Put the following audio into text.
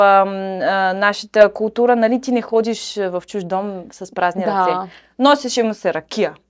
нашата култура, нали, ти не ходиш в чуж дом с празни да. ръце. Носеше му се ракия,